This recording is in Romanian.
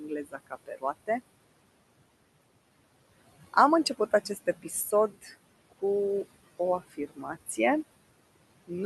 Engleza ca pe roate. Am început acest episod cu o afirmație, nu